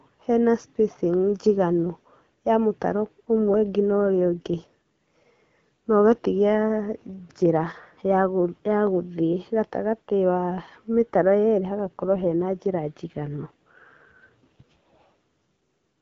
hena spacing njiganu, ya mũtaro ũmwe ũngĩ na urĩa ũngĩ, na ũgatigia njĩra, ya ya gũthiĩ gatagatĩ wa mĩtaro yerĩ hagakorwo hena njĩra njiganu.